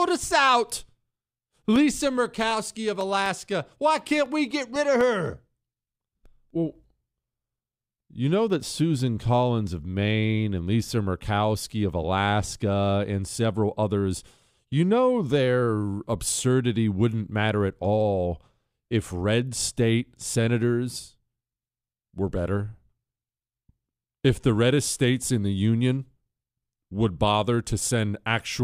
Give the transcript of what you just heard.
us out! Lisa Murkowski of Alaska, why can't we get rid of her? Well, you know that Susan Collins of Maine and Lisa Murkowski of Alaska and several others you know their absurdity wouldn't matter at all if red state senators were better. If the reddest states in the union would bother to send actual